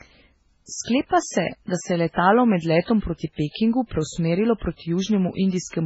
Sklepa se, da se je letalo med letom proti Pekingu preusmerilo proti južnemu Indijskemu